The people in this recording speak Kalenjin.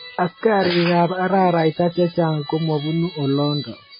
Askarik ab araraita chchang komapuni olondo.